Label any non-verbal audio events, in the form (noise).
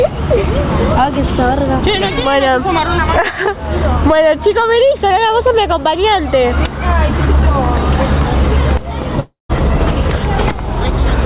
bueno. (laughs) bueno, chicos, venís, vamos vos sos mi acompañante.